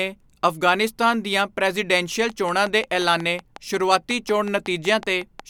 ਨੇ ਅਫ਼ਗ਼ਾਨਿਸਤਾਨ ਦੀਆਂ ਪ੍ਰੈਜ਼ੀਡੈਂਸ਼ੀਅਲ ਚੋਣਾਂ ਦੇ ਐਲਾਨੇ ਸ਼ੁਰੂਆਤੀ ਚੋਣ ਨਤੀਜਿਆਂ ਤੇ